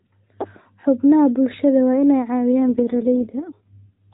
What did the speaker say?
Xubnaha bulshadu waa inay caawiyaan beeralayda.